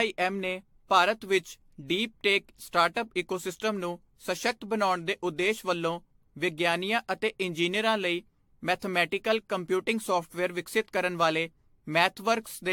AIM ਨੇ ਭਾਰਤ ਵਿੱਚ deep tech startup ecosystem ਨੂੰ ਸਸ਼ਕਤ ਬਣਾਉਣ ਦੇ ਉਦੇਸ਼ ਵਲੋਂ ਵਿਗਿਆਨੀਆਂ ਅਤੇ ਇੰਜੀਨੀਅਰਾਂ ਲਈ ਮੈਥਮੇਟਿਕਲ ਕੰਪਿਊਟਿੰਗ ਸਾਫਟਵੇਅਰ ਵਿਕਸਿਤ ਕਰਨ ਵਾਲੇ ਮੈਥਵਰਕਸ ਦੇ